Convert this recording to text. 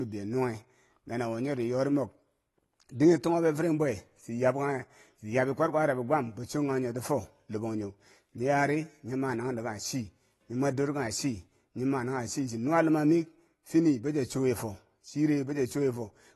bibeiyo nunghe lana wo nyeri yori mok dighe tokwebbe firen bwi chi yabkanya chiyabi kwarkwariyabbo gwam bo chongkang nyo ti fo labangjong, nye yari nye ma nanyen do kanghe chi nye mwer dor kanghe chi nye ma manghendo kanghe chi, chinuwa lomamik fini bochiya chouyefo chiren bochia choyefo